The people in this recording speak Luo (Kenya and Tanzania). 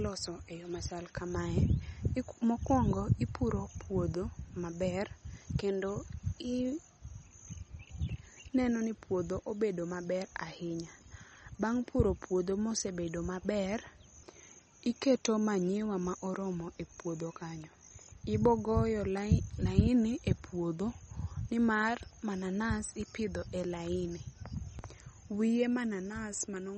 iloso e yo machal kamae. Mokwongo ipuro puodho maber kendo ineno ni puodho obedo maber ahinya. Bang' puro puodho mosebedo maber, iketo manyiwa ma oromo e puodho kanyo. Ibogoyo laini e puodho, nimar mananas ipidho e laini. Wiye mananas